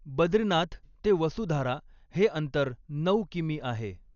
बद्रीनाथ ते वसुधारा हे अंतर नऊ कि.मी. आहे.